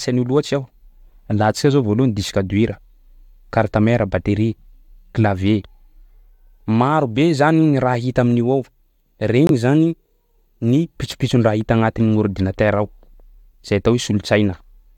loatsy aho. Alantsika zao voalohany disque dur, carte mère, batterie, clavier, marobe zany gny raha hita amin'io ao. Regny zany ny pitsopitson-draha hita agnatin'ny ordinatera ao zay atao hoe solon-tsaina.